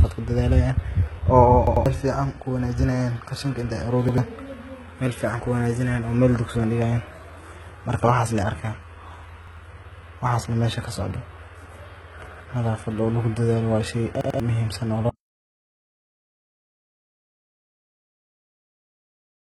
qashin lagu daadiyo meel walba ama biyo wasakhaysan ay istaagaan, waxay keeni